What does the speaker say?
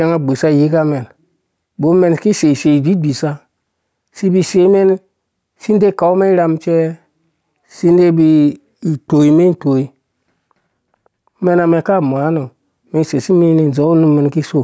unga agbisha ayika umɛn bɔr umen iki isei isei igbigbisha isi ibvui iseimen isi idɛɛ ikanmɛn ivam cɛ isi idɛɛ ibvui ikpoyimɛn ikpoyi amenamen aka amaan umen iseisimi ni idzɛu unummen iki isok